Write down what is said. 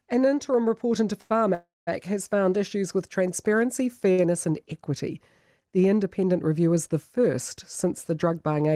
An interim report into Pharmac has found issues with transparency, fairness, and equity. The independent review is the first since the drug buying